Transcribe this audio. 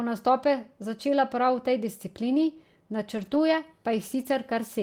nastope začela prav v tej disciplini, načrtuje pa jih sicer kar